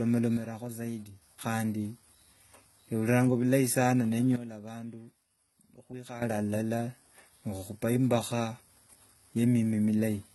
khulomalomera- kho zaidi. Khandi ndeuriranga bulai sana ne- nyola bandu ni- khwikhale alala nikhupa imbakha ye emima milayi,